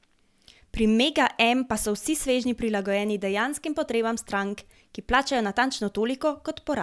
Pri Mega M pa so vsi svežnji prilagojeni dejanskim potrebam strank, ki plačajo natančno toliko kot